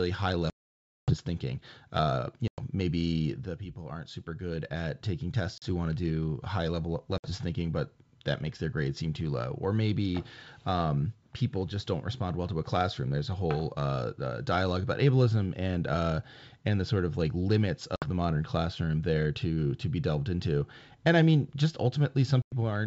really high level thinking. Uh, you maybe the people aren't super good at taking tests who want to do high level leftist thinking, but that makes their grade seem too low. Or maybe um, people just don't respond well to a classroom. There's a whole uh, uh dialogue about ableism and uh, and the sort of like limits of the modern classroom there to to be delved into. And I mean, just ultimately, some people aren't